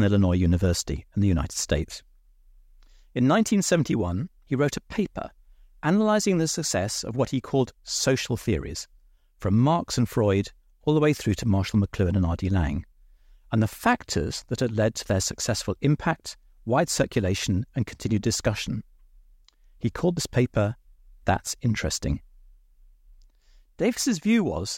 Illinois University in the United States. In 1971, he wrote a paper analysing the success of what he called social theories, from Marx and Freud all the way through to Marshall McLuhan and R.D. Laing, and the factors that had led to their successful impact, wide circulation, and continued discussion. He called this paper That's Interesting. Davis's view was